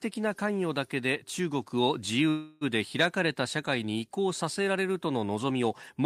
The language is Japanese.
的な関与だけで中国を自由で開かれた社会に移行させられるとの望みを、も